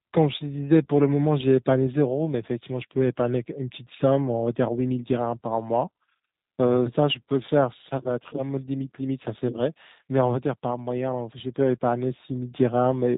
comme je te disais, pour le moment, j'ai épargné zéro, mais effectivement, je peux épargner une petite somme, on va dire 8000 dirhams par mois. Euh, ça, je peux le faire. Ça va être vraiment limite, limite, ça c'est vrai. Mais on va dire par moyen, on- je peux épargner six mille dirhams et,